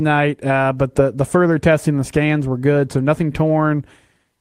night, uh, but the the further testing, the scans were good, so nothing torn.